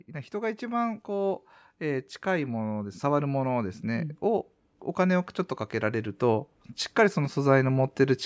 人が一番こう、えー、近いもので、触るものをですね、うん、を、お金をちょっとかけられると、しっかりその素材の持ってる